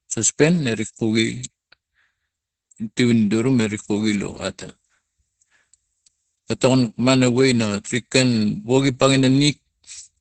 sospen neri kuge etuan durum narik kuge lo atar a tokon man a wai na triken woge pangana nik